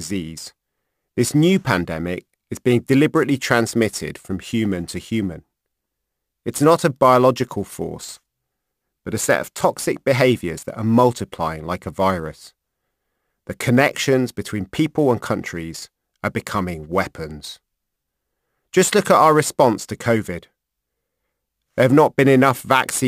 disease, this new pandemic is being deliberately transmitted from human to human. It's not a biological force, but a set of toxic behaviours that are multiplying like a virus. The connections between people and countries are becoming weapons. Just look at our response to COVID. There have not been enough vaccines,